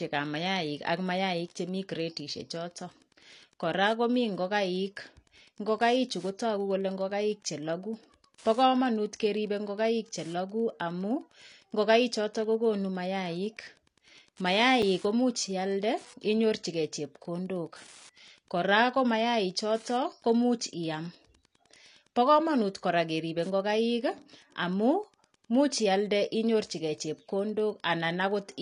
mayaik ak mayaik chemii gredishe choton, kora komii ng'okaik, ng'okaichu kotokuu kelee ng'okaik chelokuu, bokomonut keribe ng'okaik chelokuu amun ngo'kai choton kokonuu mayaik, mayaik koimuch ialdee inyorchikee chepkondok, kora ko mayaik choton koimuch iyam, bokomonut kora keribe ng'okaik i amun imuch ialde inyorchikee chepkondok anan akot